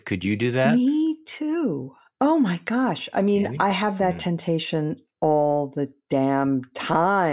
could you do that? Me too. Oh my gosh. I mean, Annie? I have that yeah. temptation all the damn time,